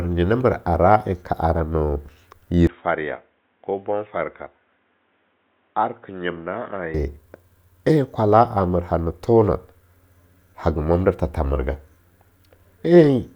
nyina mer ka ora en ka ora ne yir farya ko bong garka, ar ke nyim na'a anye, en kwara amer hana tho na haga mwandertha merge, enyir